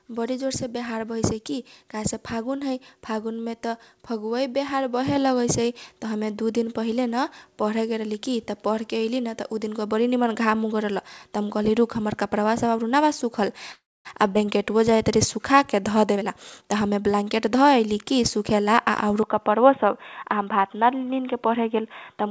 बरी जोरसे बेहार बहैसै की काहेसे फागुन है। फागुन मे त फगुअइ बेहार बहे लगैसै। त हमे दु दिन पहिले न पढे गेल रहली की त पढ के अइलीन त उ दिनका बा बरी निमन घाम उगल रहल त हम कहली रुक हमर कपडा बा सब आउरु ना बा सुखल। आ ब्ल्यान्केट बो जैतारी सुखा के धदेबे ला। त हमे ब्ल्यान्केट धअइली की सुखेला आ आउरु कपरवा सब । आ हम भात ना रहली निनके पढे गेल। त हम कहली